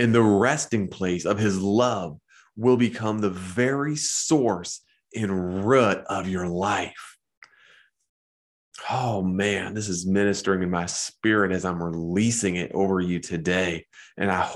and the resting place of his love will become the very source and root of your life oh man, this is ministering in my spirit as I'm releasing it over you today. And I